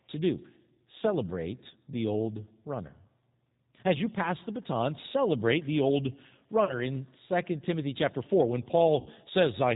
to do celebrate the old runner. As you pass the baton, celebrate the old runner in 2 Timothy chapter 4 when Paul says I